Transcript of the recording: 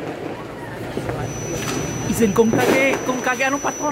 Asin kung kage, kung kage anong pat orang?